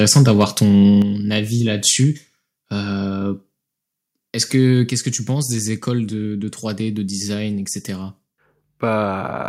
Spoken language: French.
intéressant d'avoir ton avis là-dessus. Euh, est-ce que qu'est-ce que tu penses des écoles de, 3D, de design, etc. Bah,